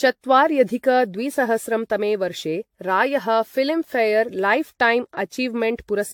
चत्वार्यधिक द्विसहस्रं तमे वर्षे रॉयः फिल्मफेयर लाइफटाइम् अचीवमेण्ट्